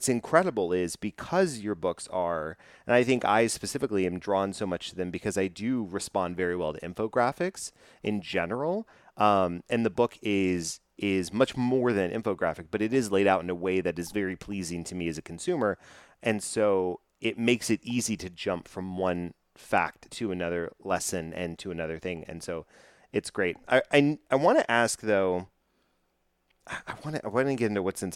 incredible is because your books are, and I think I specifically am drawn so much to them because I do respond very well to infographics in general. Um, and the book is is much more than infographic, but it is laid out in a way that is very pleasing to me as a consumer, and so it makes it easy to jump from one fact to another lesson and to another thing. And so it's great. I I, I want to ask though. I want to I want to get into what's inside